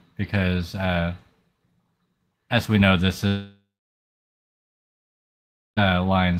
because uh, as we know, this uh, lines